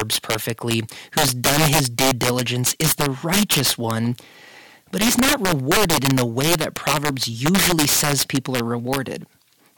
perfectly, who's done his due diligence, is the righteous one, but he's not rewarded in the way that Proverbs usually says people are rewarded.